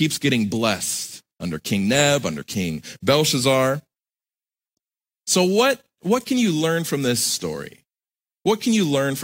keeps getting blessed under King Neb, under King Belshazzar. So what what can you learn from this story? What can you learn from